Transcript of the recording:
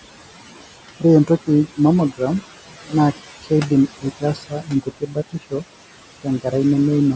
ore entoki Mammagram na kidim aitasa inkuti batisho tenkerai nemeino,